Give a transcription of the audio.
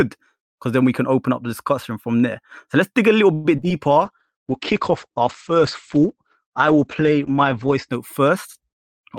good because then we can open up the discussion from there. So let's dig a little bit deeper. We'll kick off our first thought. I will play my voice note first.